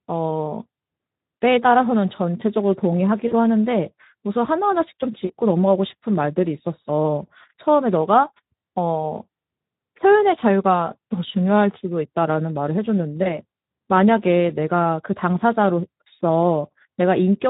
어, 때에 따라서는 전체적으로 동의하기도 하는데, 우선 하나하나씩 좀 짚고 넘어가고 싶은 말들이 있었어. 처음에 너가, 어, 표현의 자유가 더 중요할 수도 있다라는 말을 해줬는데, 만약에 내가 그 당사자로서 내가